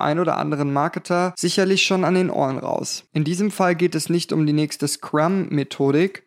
ein oder anderen Marketer sicherlich schon an den Ohren raus. In diesem Fall geht es nicht um die nächste Scrum-Methodik